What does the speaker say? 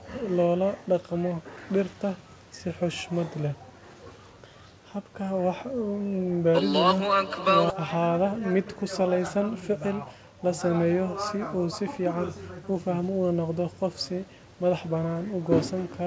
loola daqmo, mid kusaleysan ficil, uu noqdo qof si madax furan u goosto